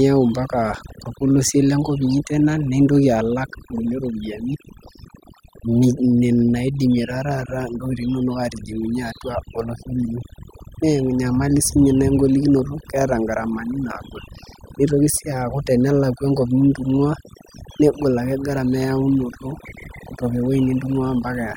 niyau mpaka orpolosie lenkop inyi tena nintoki alak nkulie ropiyiani naidimie taa duo taata ntokitin inonok aatijing'unyie atua olosho lino naa enyamali siinye ina engolikinoto keeta ngaramani naagol, nitoki sii aaku tenelakua enkop nintung'uaa negol ake gharama eyaunoto ]kutoka ewuei nitung'uaa mpaka